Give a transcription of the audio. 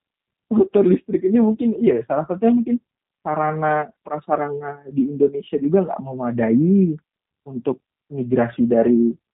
motor listrik ini mungkin iya salah satunya mungkin sarana prasarana di Indonesia juga nggak memadai untuk migrasi dari